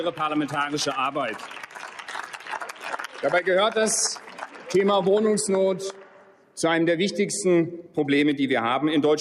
parlamentarische Arbeit. Dabei gehört das Thema Wohnungsnot zu einem der wichtigsten Probleme, die wir haben in